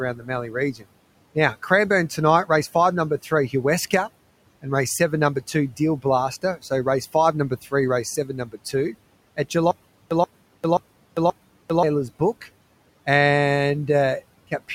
around the Mallee region. Now, Cranbourne tonight, race five, number three, Huesca, and race seven, number two, Deal Blaster. So race five, number three, race seven, number two. At Geelong, Sailor's Book and uh,